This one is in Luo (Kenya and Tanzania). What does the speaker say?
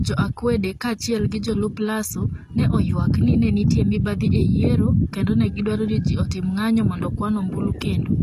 jo akwede kaachiel gi jolup Lasso, ne oywak ni ne nitie mibadhi e yiero, kendo ne gidwaro ni ji otim ng'anyo mondo okwan ombulu kendo.